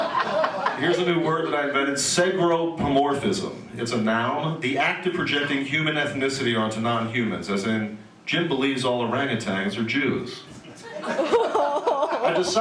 Here's a new word that I invented segropomorphism. It's a noun, the act of projecting human ethnicity onto non humans, as in, Jim believes all orangutans are Jews. I decided